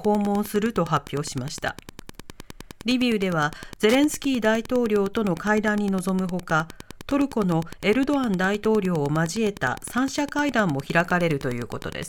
訪問すると発表しました。リビウではゼレンスキー大統領との会談に臨むほか、トルコのエルドアン大統領を交えた三者会談も開かれるということで